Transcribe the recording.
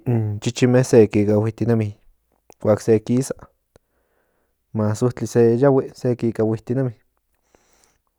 chichi se kikahuitinemi kuak se kisamas otli se yahui sec kikahuitinemi